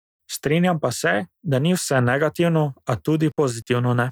Strinjam pa se, da ni vse negativno, a tudi pozitivno ne.